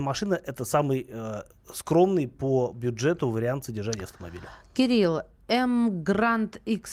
машина это самый э, скромный по бюджету вариант содержания автомобиля. Кирилл, М Grand